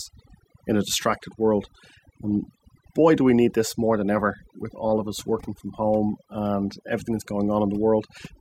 in a distracted world. And boy, do we need this more than ever with all of us working from home and everything that's going on in the world.